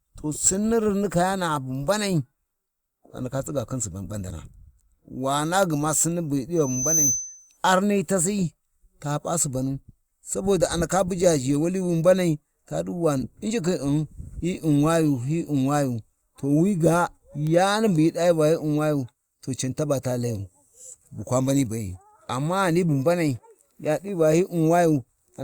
to Sinni to Sinni rinni kayana’a bu mbanai, a ndaka tsiga khin Suban bandan. Wa na gma Sinni bu hi ɗi bu mbanai, arni tasi ta p’a Subanu, sabo da a ndaka buja zhewali wi mbamai, a ɗuba injiki hyi u’nm wayu, hyi U’nm wayu, ko wiga yani bu hyi ɗayi to hyi U’n wayu, to can taba ta layau bukwa mbani be'e gham bu mbanai yasin va hyi U’nm wayu a